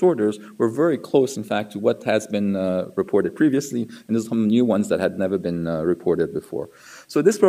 disorders were very close, in fact, to what has been uh, reported previously, and there's some new ones that had never been uh, reported before. So this